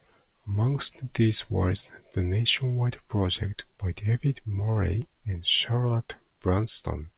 Amongst these was "The Nationwide Project" by David Morley and Charlotte Brunsdon.